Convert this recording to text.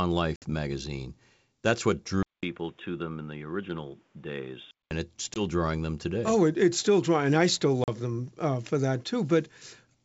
on Life magazine, that's what drew people to them in the original days, and it's still drawing them today. Oh, it, it's still drawing, and I still love them uh, for that too. But